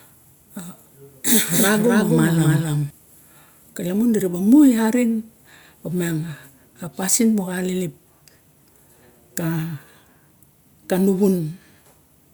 rogo ma malam lamun dira mu iat inung ma xo pasin moxa alelep kanu wun